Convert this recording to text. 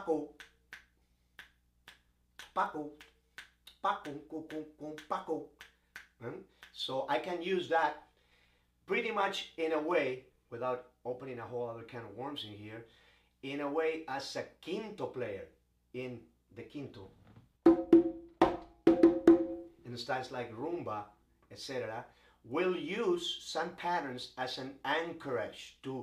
paco, Paco, Paco, Paco, Paco. Hmm? So I can use that pretty much in a way, without opening a whole other can of worms in here, in a way as a quinto player in the quinto. In styles like rumba, etc., will use some patterns as an anchorage to